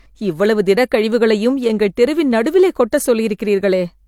இவ்வளவு திடக்கழிவுகளையும் எங்கள் தெருவின் நடுவிலே கொட்டச் சொல்லியிருக்கிறீர்களே